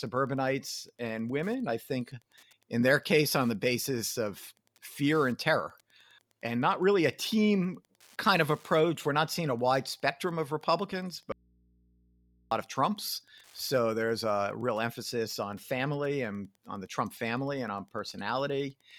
suburbanites and women, I think, in their case, on the basis of fear and terror, and not really a team kind of approach. We're not seeing a wide spectrum of Republicans, but lot of Trumps. So there's a real emphasis on family and on the Trump family and on personality,